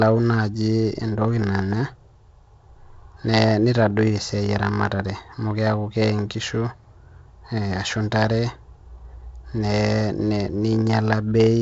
naji entoki nanya, nitadoyio esiai eramatare. Amu keeku keye nkishu, ashu ntare, neye ninyals bei,